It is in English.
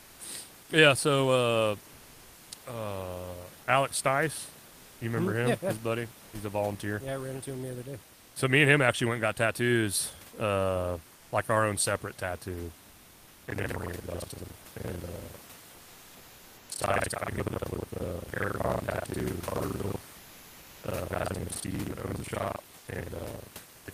Yeah, so uh uh Alex Stice, you remember mm-hmm. him? Yeah, yeah. His buddy. He's a volunteer. Yeah, I ran into him the other day. So me and him actually went and got tattoos, uh like our own separate tattoo in memory of Justin. And uh Stice got me hooked up with uh, Paragon Tattoo in Cartersville. Uh, guy's named Steve that owns the shop, and uh, if anyone's